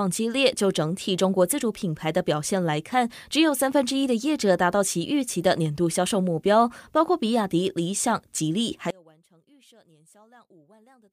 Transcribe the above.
激烈。就整体中国自主品牌的表现来看，只有三分之一的业者达到其预期的年度销售目标，包括比亚迪、理想、吉利，还有完成预设年销量五万辆的